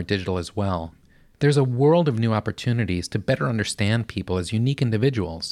are digital as well, there's a world of new opportunities to better understand people as unique individuals,